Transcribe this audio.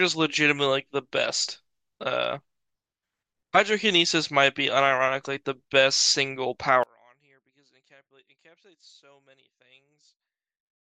just legitimately like the best. Uh, hydrokinesis might be unironically the best single power on here because it encapsulate, encapsulates so many things,